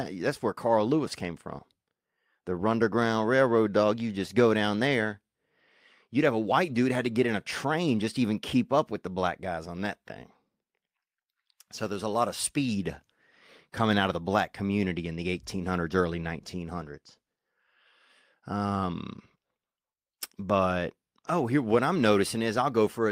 that, that's where Carl Lewis came from. The Runderground Railroad, dog. You just go down there. You'd have a white dude had to get in a train just to even keep up with the black guys on that thing. So there's a lot of speed coming out of the black community in the 1800s, early 1900s. Um, but oh, here what I'm noticing is I'll go for a